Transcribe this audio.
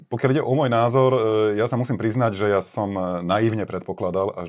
pokiaľ ide o môj názor, e, ja sa musím priznať, že ja som e, naivne predpokladal až